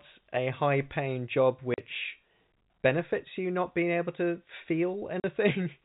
a high paying job which benefits you not being able to feel anything?